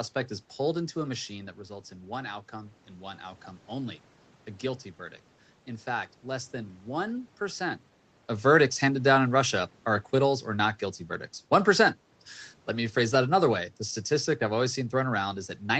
suspect is pulled into a machine that results in one outcome and one outcome only a guilty verdict. In fact, less than 1% of verdicts handed down in Russia are acquittals or not guilty verdicts. 1%. Let me phrase that another way. The statistic I've always seen thrown around is that